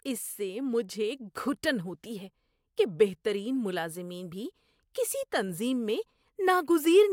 اس سے مجھے گھٹن ہوتی ہے کہ بہترین ملازمین بھی کسی تنظیم میں ناگزیر